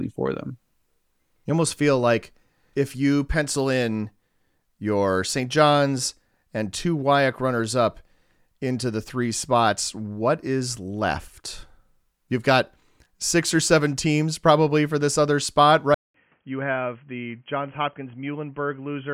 for them. You almost feel like if you pencil in your St. John's and two WIAC runners up into the three spots, what is left? You've got six or seven teams probably for this other spot, right? You have the Johns Hopkins Muhlenberg loser.